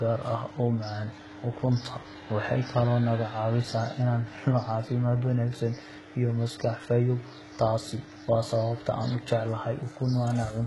gaar ah oo macaan. Ukunta waxay kaloo naga caawisaa inaan helno caafimaad wanaagsan iyo maskax fayoow. Taasi waa sababta aan u jeclahay ukun, waana cunto